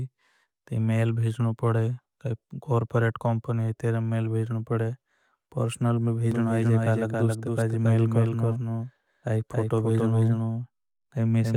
ते मेल भेजन पड़े कोर्परेट कंपनियों तेरे मेल भेजन। पड़े में भेजन आईजे कालक दूस्तकाजी मेल करना फोटो। भेजना मेसेज